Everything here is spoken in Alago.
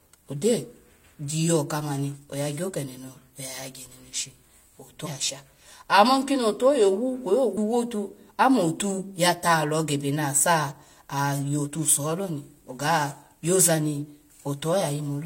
ogyo diyoka mani ya gyo kede no yagya neneshi otuho ya sha, ama kini out oye wu kwo wutu omo tu ya taha olo gebe nasa ayo tuso loni, oga yoza no tuho ya yimu